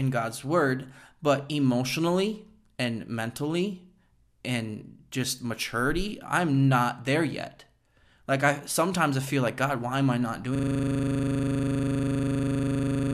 in God's word, but emotionally and mentally and just maturity, I'm not there yet. Like I sometimes I feel like God, why am I not doing